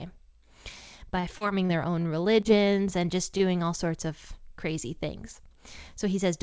by forming their own religions and just doing all sorts of crazy things. So he says,